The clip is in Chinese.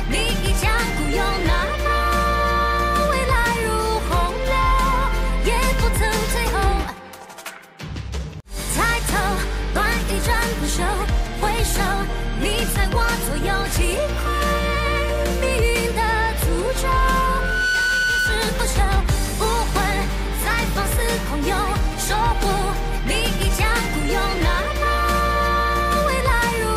你一腔孤勇。哪怕未来如洪流，也不曾退后。抬头，乱世战不休；回首，你在我左右，击溃。